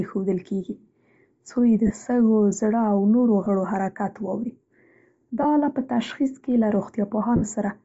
اېښودل کېږي، څو یې د سږو، زړه او نورو غړو حرکټ واوري. دا آله په تشخیص کې له روغتیا پوهانو سره